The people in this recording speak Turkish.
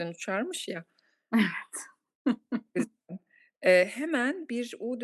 uçarmış ya. Evet. e, hemen bir U